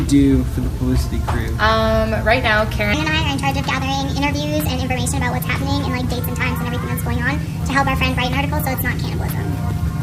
do for the publicity crew? Um, right now, Karen and I are in charge of gathering interviews and information about what's happening and like dates and times and everything that's going on to help our friend write an article so it's not cannibalism.